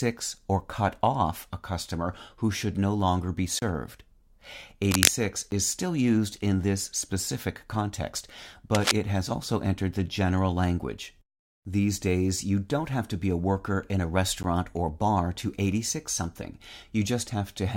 or cut off a customer who should no longer be served. 86 is still used in this specific context, but it has also entered the general language. These days, you don't have to be a worker in a restaurant or bar to 86 something. You just have to